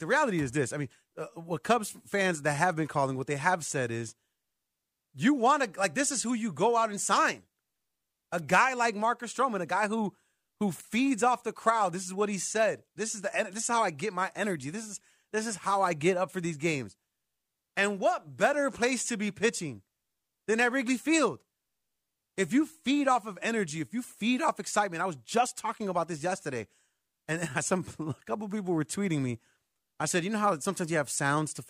the reality is this. I mean, uh, what Cubs fans that have been calling, what they have said is, you want to like this is who you go out and sign. A guy like Marcus Stroman, a guy who who feeds off the crowd. This is what he said. This is the this is how I get my energy. This is this is how I get up for these games. And what better place to be pitching than at Wrigley Field? If you feed off of energy, if you feed off excitement, I was just talking about this yesterday, and some a couple people were tweeting me I said, you know how sometimes you have sounds to